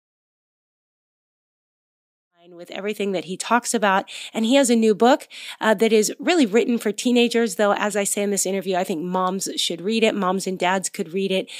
and I'm just so in line with everything that he talks about. And he has a new book uh, that is really written for teenagers, though, as I say in this interview, I think moms should read it, moms and dads could read it.